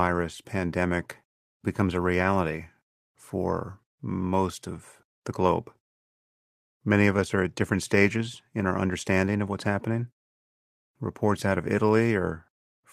pandemic becomes a reality for most of the globe. Many of us are at different stages in our understanding of what's happening. Reports out of Italy are